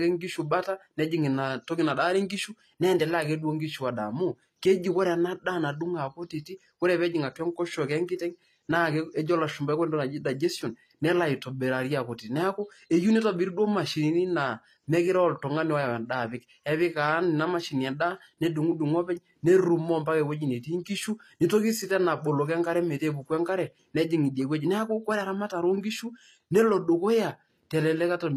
inkishu bata nejing inatoki nadaare inkishu niendelea ake duo inkishu adaa amu keji kore ena daa nadung'o akutiti keji ore peejing atua enkoshoke enkiteng naa kejo ilashumpa kore entoki naji digestion nelo aitobirari akuti, neeku eyieu nitobiri duo imashinini naa mekire uh, oltung'ani oyau endaa apik, epik kan ina mashini endaa nedung'udung openy nerrumoo mpaka ewueji netii inkishu nitoki sii tena aboloki enkare metaa epuku enkare nejing idie wueji neeku kore eramatare onkishu nelo dukuya telelekata